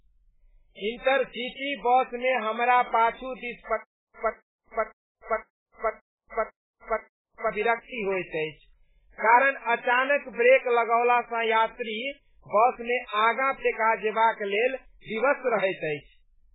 Intercity बसमे हमरा पाछु दिस विरक्ति होइत अछि। कारण अचानक ब्रेक लगौलासँ यात्री बसमे आगाँ फेका जेबाक लेल विवश रहैत अछि।